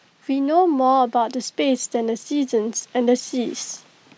we know more about the space than the seasons and the seas